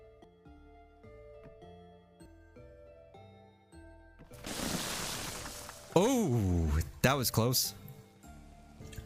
Oh, that was close.